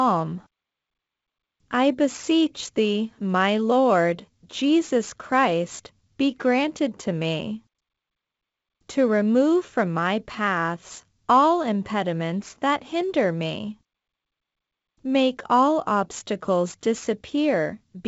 calm. I beseech thee, my Lord, Jesus Christ, be granted to me. To remove from my paths all impediments that hinder me. Make all obstacles disappear,